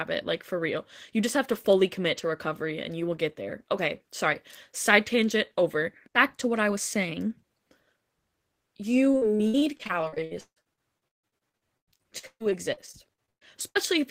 it like for real. You just have to fully commit to recovery and you will get there. Okay, sorry. Side tangent over. Back to what I was saying. You need calories to exist. Especially if